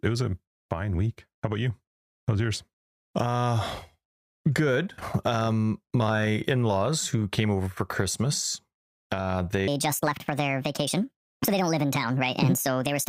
it was a fine week how about you how was yours uh good um my in-laws who came over for christmas uh, they just left for their vacation. So they don't live in town, right? Mm-hmm. And so they were